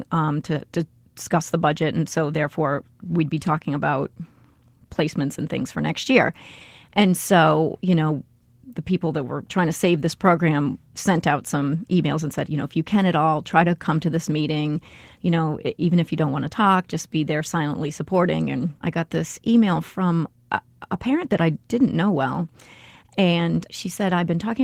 um, to, to discuss the budget. And so, therefore, we'd be talking about placements and things for next year. And so, you know, the people that were trying to save this program sent out some emails and said, you know, if you can at all, try to come to this meeting. You know, even if you don't want to talk, just be there silently supporting. And I got this email from a, parent that I didn't know well. And she said, I've been talking